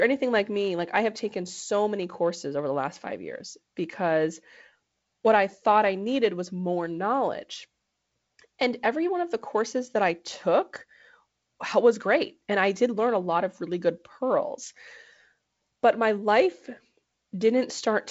anything like me, like I have taken so many courses over the last five years because what I thought I needed was more knowledge and every one of the courses that I took was great. And I did learn a lot of really good pearls. But my life didn't start